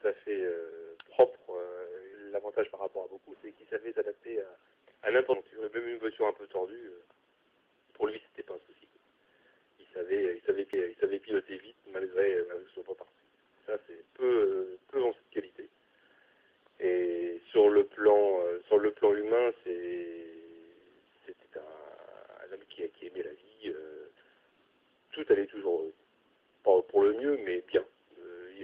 à fait propre l'avantage par rapport à beaucoup, c'est qu'il savait s'adapter à, n'importe monture, même une voiture un peu tordue, pour lui, c'était pas un souci il savait piloter vite malgré, euh, malgré ce pas parti. Ça, c'est peu, dans euh, cette qualité. Et sur le plan, euh, sur le plan humain, c'était un, homme qui, aimait la vie. tout allait toujours, pas pour le mieux, mais bien. il